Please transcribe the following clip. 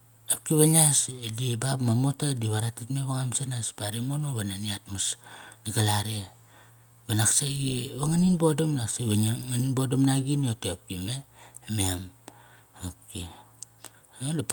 opki ve ngia es di ba ba ma mota dive ra tet mevangam sanas pa are mono va nani at mas. Nagal are. ba nak saqi nganin bodam nak saqi ve ngi, nganin bodam na agini rote qopki me, mem, qopki. Dap pa